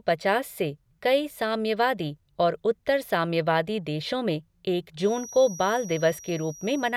पचास से, कई साम्यवादी और उत्तर साम्यवादी देशों में एक जून को बाल दिवस के रूप में